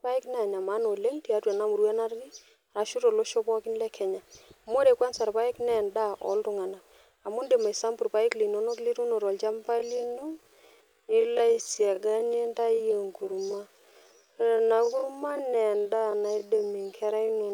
oorpaek naa ene maana oleng' tiatua ena murua natii, ashu tolosho pookin le Kenya. Amu wore kwanza irpaek naa endaa oltunganak. Amu iindim aisambu irpaek linonok lituuno tolshamba lino, nilo aisiaga nintayu enkurma. Wore ena kurma naa endaa naidim inkera